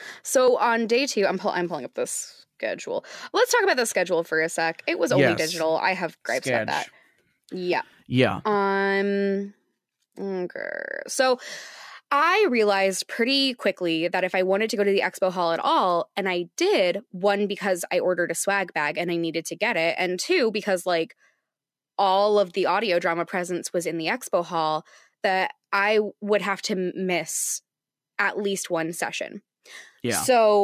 So on day two, I'm pull- I'm pulling up this schedule. Let's talk about the schedule for a sec. It was only yes. digital. I have gripes Sketch. about that. Yeah. Yeah. Um. So I realized pretty quickly that if I wanted to go to the expo hall at all, and I did, one, because I ordered a swag bag and I needed to get it, and two, because like all of the audio drama presence was in the expo hall, that I would have to miss at least one session. Yeah. So,